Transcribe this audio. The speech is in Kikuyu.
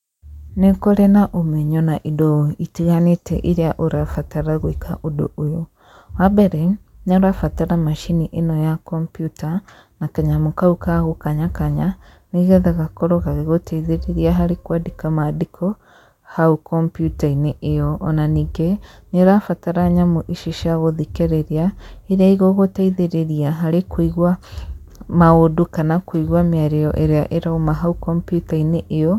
Nĩ kũrĩ na ũmenyo na indo itiganĩte iria ũrabatara gwĩka ũndũ ũyũ, wambere, nĩ ũrabatara macini ĩno ya kompiuta, na kanyamũ kau ga gũkanyakanya, nĩgetha gakorwo gagĩgũteithĩrĩria harĩ kwandĩka mandĩko hau kompiuta-inĩ ĩyo, ona ningĩ nĩ ũrabatara nyamũ ici cia gũthikĩrĩria, iria igũgũteithĩrĩria harĩ kũigwa maũndũ kana kũigwa mĩario ĩrĩa ĩrauma hau kompiuta-inĩ ĩyo,